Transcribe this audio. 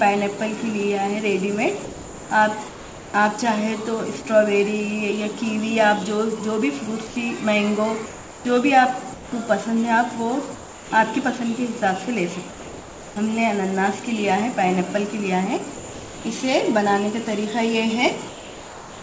pine की लिया है रेडीमेड आप आप चाहे तो स्ट्रॉबेरी या कीवी आप जो जो भी फ्रूट्स की मैंगो जो भी आपको पसंद है आप वो आपकी पसंद के हिसाब से ले सकते हमने अनानास की लिया है पाइन की लिया है इसे बनाने का तरीका ये है